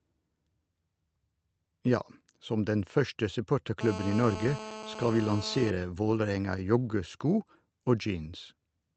- Ja, som den første supporterklubben i Norge skal vi lansere Vålerenga-joggesko og - jeans.